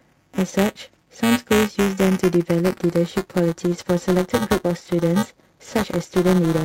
as such some schools use them to develop leadership qualities for selected groups of students such as student leaders